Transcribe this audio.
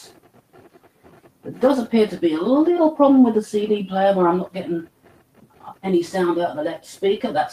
It does appear to be a little problem with the CD player where I'm not getting any sound out of the left speaker. That's